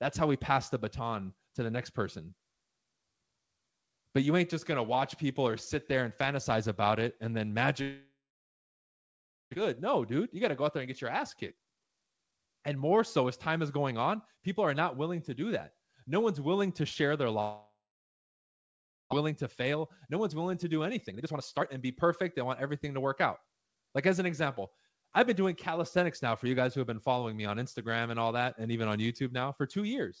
That's how we pass the baton to the next person. But you ain't just going to watch people or sit there and fantasize about it and then magically, good. No, dude, you got to go out there and get your ass kicked. And more so as time is going on, people are not willing to do that. No one's willing to share their willing to fail. No one's willing to do anything. They just want to start and be perfect. They want everything to work out. Like, as an example, I've been doing calisthenics now for you guys who have been following me on Instagram and all that, and even on YouTube now for two years.